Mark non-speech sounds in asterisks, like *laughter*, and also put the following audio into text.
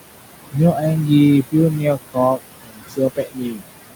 Neo Anngee Phey *unintelligible* Kok and Seow Peck Leng